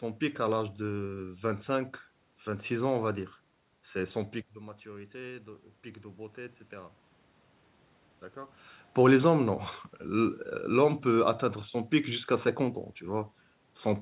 son pic à l'âge de vingt cinq vingt six ans, on va dire. C'est son pic de maturité, de, pic de beauté, etc. D'accord? Pour les hommes, non. L- L'homme peut atteindre son pic jusqu'à 50 ans, tu vois. Son